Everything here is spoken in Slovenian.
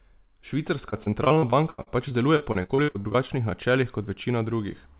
Švicarska centralna banka pač deluje po nekoliko drugačnih načelih kot večina drugih.